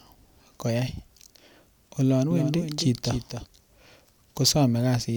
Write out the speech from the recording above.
koyai olon wendi chito kosome kasit